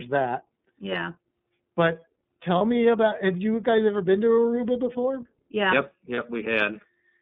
that. Yeah. But tell me about have you guys ever been to Aruba before? Yeah. Yep. Yep. We had.